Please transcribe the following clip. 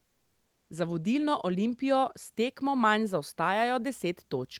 Za vodilno Olimpijo s tekmo manj zaostajajo deset točk.